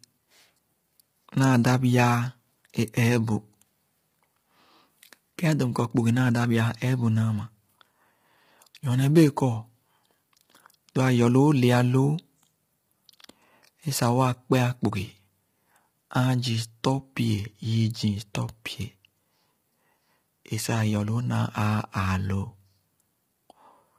naa dap yaa eebu. Kē adoo mkor kpugi naa dap yaa eebu nama, nyorne bee kɔr lo ayorloo le-aloo è sah waa kpea kpugi aan zii t-pie yii zii t-pie e sah ayorloo naa aa aaloo,